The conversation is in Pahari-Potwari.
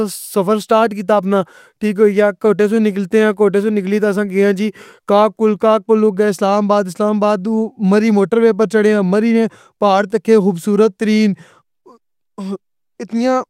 سفر سٹارٹ کیتا اپنا ٹھیک ہوئی گیا کوٹے تو نکلتے آں کوٹے تو نکلی اساں گیاں جی کاگ پل کاگ پھل تو گئے اسلام آباد اسلام آباد تو مری موٹر وے پر چڑھے آں مری نے پہاڑ تکّے خوبصورت ترین اتنی آں